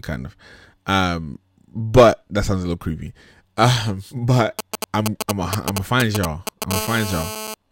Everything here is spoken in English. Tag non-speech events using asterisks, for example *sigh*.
kind of. Um, but that sounds a little creepy. Um, *laughs* but I'm I'm a, I'm a find y'all. I'm a find y'all.